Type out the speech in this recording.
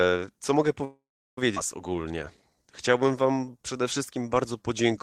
E, co mogę powiedzieć Was ogólnie? Chciałbym Wam przede wszystkim bardzo podziękować